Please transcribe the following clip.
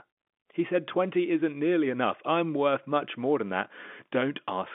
He said 20 isn't nearly enough. I'm worth much more than that. Don't ask